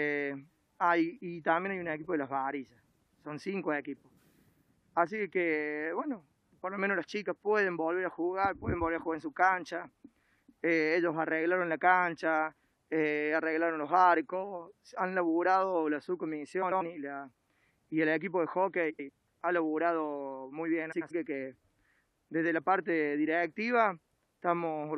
y también hay un equipo de las varillas, son cinco equipos. Así que, bueno, por lo menos las chicas pueden volver a jugar, pueden volver a jugar en su cancha. Eh, ellos arreglaron la cancha, eh, arreglaron los arcos, han laburado la subcomisión y, la, y el equipo de hockey ha laburado muy bien, así que, que desde la parte directiva estamos